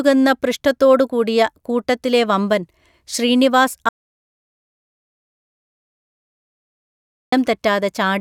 പൃഷ്ഠത്തോടുകൂടിയ കൂട്ടത്തിലെ വമ്പൻ, ശ്രീനിവാസ് ഉന്നംതെറ്റാതെ